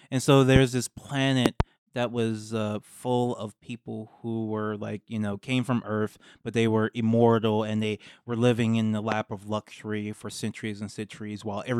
And so there's this planet that was uh, full of people who were like you know came from earth but they were immortal and they were living in the lap of luxury for centuries and centuries while